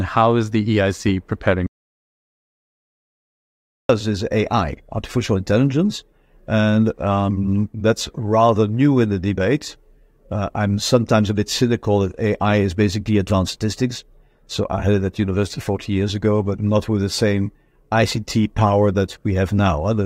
how is the EIC preparing buzz is AI, artificial intelligence, and um, that's rather new in the debate uh, I'm sometimes a bit cynical that AI is basically advanced statistics. So I had it at university 40 years ago, but not with the same ICT power that we have now. Uh,